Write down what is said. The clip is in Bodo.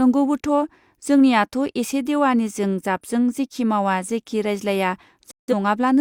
नंगौबोथ जोंनियाथ एसे देवानिजों जाबजों जेखि मावा जेखि रायज्लाया नङाब्लानो